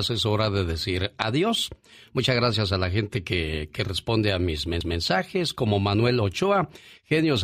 es hora de decir adiós. Muchas gracias a la gente que, responde a mis mensajes, como Manuel Ochoa. Genio,